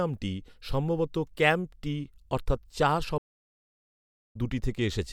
নামটি সম্ভবত ‘camp tea’ অর্থাৎ চা শব্দ দু’টি থেকে এসেছে।